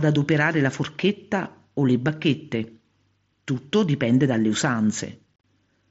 adoperare la forchetta o le bacchette. Tutto dipende dalle usanze.